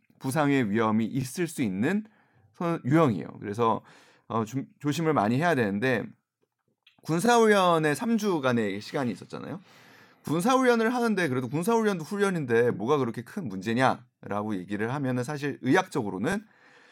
부상의 위험이 있을 수 있는 손 유형이에요. 그래서 어, 좀, 조심을 많이 해야 되는데 군사훈련에 3주간의 시간이 있었잖아요. 군사훈련을 하는데 그래도 군사훈련도 훈련인데 뭐가 그렇게 큰 문제냐라고 얘기를 하면은 사실 의학적으로는